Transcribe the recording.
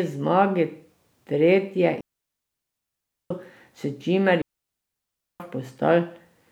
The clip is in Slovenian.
zmagi, tretje s čimer postal